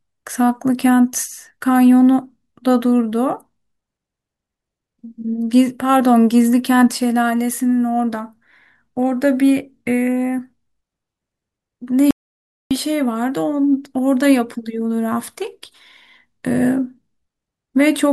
Saklı Kent Kanyonu da durdu. Giz- pardon Gizli Kent Şelalesi'nin orada. Orada bir e, nehir bir şey vardı. On- orada yapılıyordu rafting. E, ve çok